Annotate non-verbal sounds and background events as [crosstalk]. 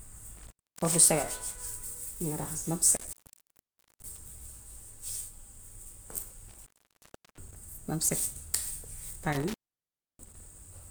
ordusawel, nga raxas bam set [unintelligible] bam set su paree